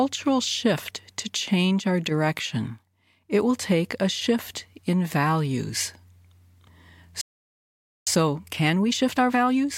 cultural shift to change our direction. It will take a shift in values. So, can we shift our values?